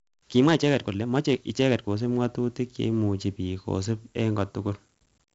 Kimwa icheket kole moche icheket kechop ngatutik cheimuch bik kosub eng kotukul